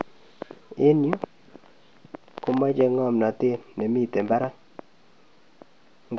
En yu komoche ng'omnotet nemi parak